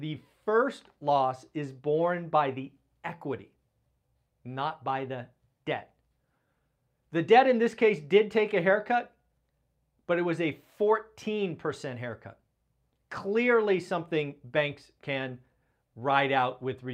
the first loss is borne by the equity, not by the debt. The debt in this case did take a haircut, but it was a 14% haircut. Clearly something banks can ride out with